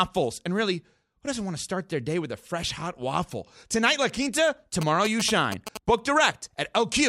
waffles. And really, who doesn't want to start their day with a fresh hot waffle? Tonight, La Quinta, tomorrow, you shine. Book direct at